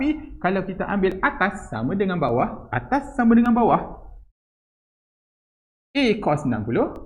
Tetapi kalau kita ambil atas sama dengan bawah. Atas sama dengan bawah. A cos 60